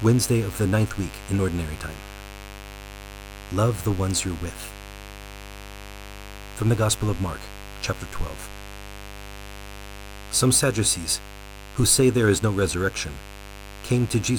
Wednesday of the ninth week in Ordinary Time. Love the ones you're with. From the Gospel of Mark, chapter 12. Some Sadducees, who say there is no resurrection, came to